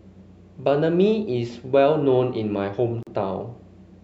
Banh Mi is well known in my hometown